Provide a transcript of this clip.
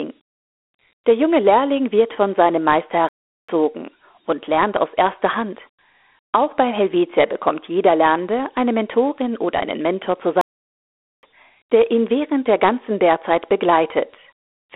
ging. Der junge Lehrling wird von seinem Meister herangezogen und lernt aus erster Hand. Auch bei Helvetia bekommt jeder Lernende eine Mentorin oder einen Mentor zur Seite der ihn während der ganzen Lehrzeit begleitet.